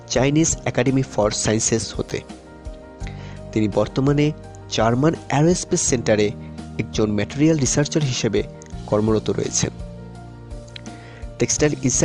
Chinese academy for sciences হতে তিনি বর্তমানে জার্মান অ্যারোস্পেস সেন্টারে একজন ম্যাটেরিয়াল রিসার্চার হিসেবে কর্মরত রয়েছেন টেক্সটাইল